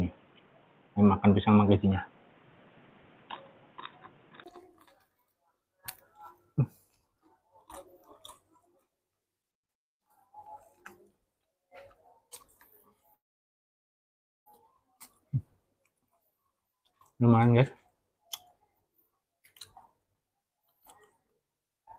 nih ini makan pisang sama lumayan guys